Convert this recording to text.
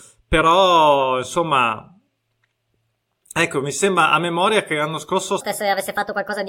però insomma. Ecco, mi sembra a memoria che l'anno scorso stesse, avesse fatto qualcosa